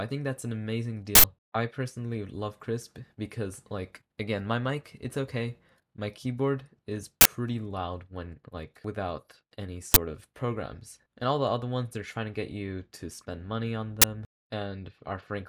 I think that's an amazing deal. I personally love Krisp because like again, my mic, it's okay. My keyboard is pretty loud when like without any sort of programs. And all the other ones they're trying to get you to spend money on them and are frankly